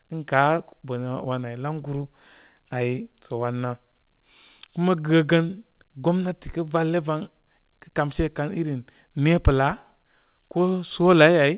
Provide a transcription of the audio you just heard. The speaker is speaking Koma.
ən ka bənə wan ay laŋguru ay sə wanə. Kuma gəgən, gomnati kə vale van kə kamshe kan irin nepa laa' ko solai āy.